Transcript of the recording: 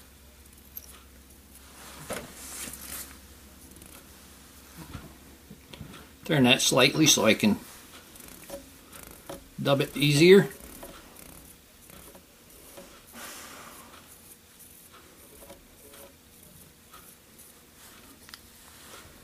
turn that slightly so I can dub it easier.